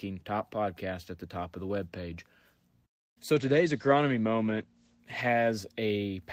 Top Podcast at the top of the web page. So today's agronomy moment has a